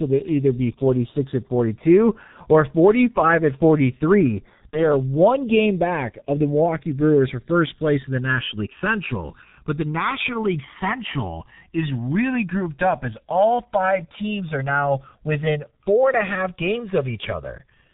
so they'll either be 46 and 42 or 45 and 43. They are one game back of the Milwaukee Brewers for first place in the National League Central, but the National League Central is really grouped up as all five teams are now within four and a half games of each other.